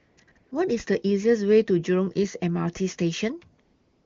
What IS The easiest Way to Jurong East M R T Station